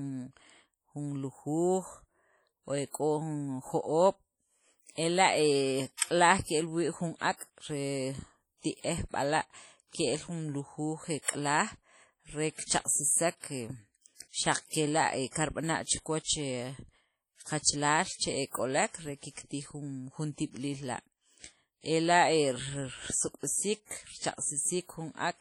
lujuuj o e k'o jun jo'oob', ela' k'alaj ke'el wii' jun ak' re ti'ej b'ala' ke'l jun lujuuj he k'alaj re kichaqsisek he xaq kela' he kirb'ana' chi kiwach he qachalaal che e k'olek, re kiktij jun tib'iliil la', ela' risuk'b'isiik, ela' richaq'sisiik jun ak'.